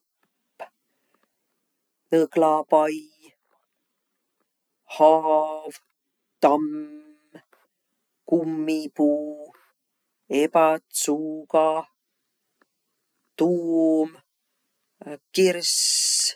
lepp, nõglapai, haav, tamm, kummipuu, ebätsuuga, tuum, kirss,